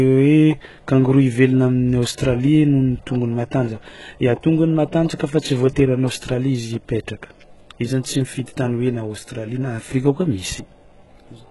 hoe kangoroa ivelona amin'ny Aostralia nohon'ny tongony matanjaka, ia tongony matanjaka fa tsy voatery any Aostralia izy hipetraka, izy zany tsy mifidy tany hoe na Aostralia na Afrika koa misy.